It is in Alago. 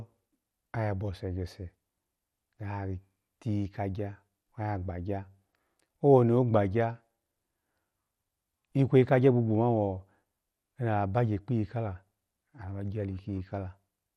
abose gese ga tiya kanya, ga gbanya, owoni ogbanya ikweyi kanya gbogbo wo ni ala bagye kpiyi kala, ala ba jidadi kiyi kala,